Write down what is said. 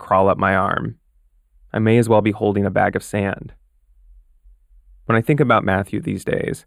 crawl up my arm. I may as well be holding a bag of sand. When I think about Matthew these days,